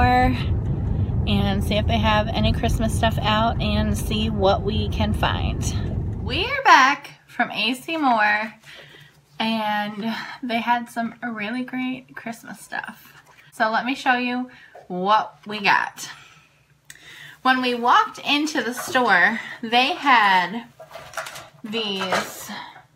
Moore and see if they have any Christmas stuff out and see what we can find. We're back from AC Moore and they had some really great Christmas stuff. So let me show you what we got. When we walked into the store, they had these